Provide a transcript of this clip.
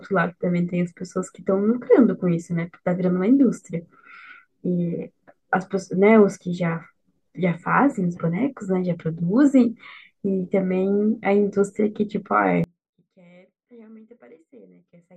outro lado também tem as pessoas que estão lucrando com isso, né? Porque tá virando uma indústria. E as, pos- né, os que já, já fazem os bonecos, né, já produzem, e também a indústria que, tipo, ah,